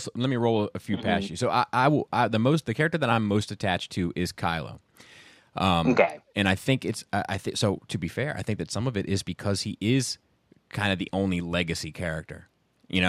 let me roll a few mm-hmm. past you. So I, I will I, the most the character that I'm most attached to is Kylo. Um, okay, and I think it's I, I think so. To be fair, I think that some of it is because he is kind of the only legacy character, you know.